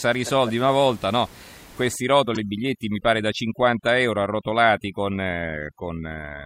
i soldi una volta, no? questi rotoli, biglietti mi pare da 50 euro arrotolati con, eh, con, eh,